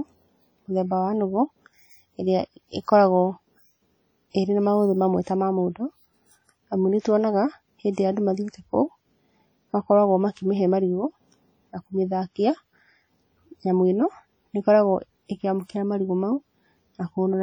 mũthemba wa nũgũ ĩrĩa ĩkoragwo na maũthĩ ta mũndũ. Amũ nĩ twonaga andũ mathiĩte kũu nĩ makoragwo makĩmahe marigũ na kũmĩthakia, nyamũ ĩno nĩ ĩkoragwo ĩkĩamũkĩra marigũ mau na kũhũra